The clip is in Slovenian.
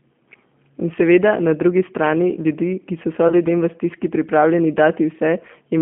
In seveda, na drugi strani, ljudi, ki so soljudem v stiski pripravljeni dati vse, jim